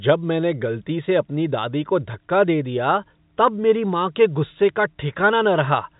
जब मैंने गलती से अपनी दादी को धक्का दे दिया तब मेरी माँ के गुस्से का ठिकाना न रहा